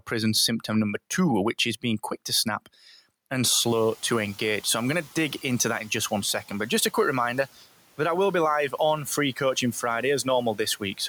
prison symptom number two, which is being quick to snap and slow to engage. So I'm going to dig into that in just one second. But just a quick reminder that I will be live on Free Coaching Friday as normal this week. So